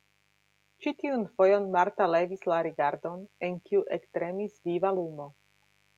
Ĉi tiun fojon Marta levis la rigardon, en kiu ektremis viva lumo.